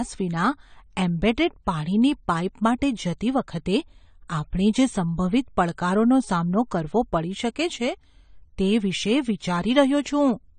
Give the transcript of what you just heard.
વિના એમ્બેડેડ પાણીની પાઇપ માટે જતી વખતે આપણે જે સંભવિત પડકારોનો સામનો કરવો પડી શકે છે, તે વિશે વિચારી રહ્યો છું.